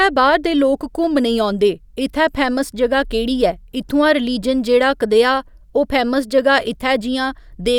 बाह्‌र दे लोक घुम्मने ई औंदे इत्थै फैमस जगह् केह्ड़ी ऐ इत्थुआं रिलीजन जेह्ड़ा कदेहा ओह् फैमस जगहा इत्थै जि'यां